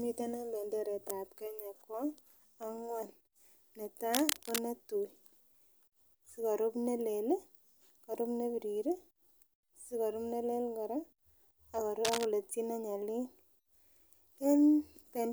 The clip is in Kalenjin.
chemiten en benderetab Kenya kobangwan, netaa ko netui sikorub nelel, korib nebirir, sikorub nelel kora ak koletyi ne nyalil, en